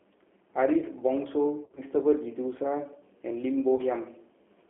Ariff Bongso Christopher De Souza and Lim Bo Yam